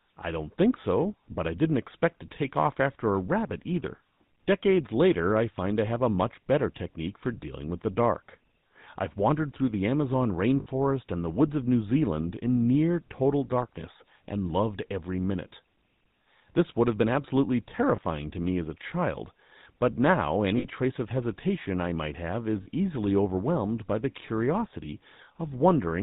I don't think so, but I didn't expect to take off after a rabbit either. Decades later, I find I have a much better technique for dealing with the dark. I've wandered through the Amazon rainforest and the woods of New Zealand in near total darkness and loved every minute. This would have been absolutely terrifying to me as a child, but now any trace of hesitation I might have is easily overwhelmed by the curiosity of wondering